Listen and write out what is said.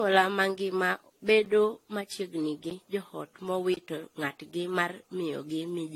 anyuola mangima bedo machiegni gi joot mowito ng'atgi mar miyogi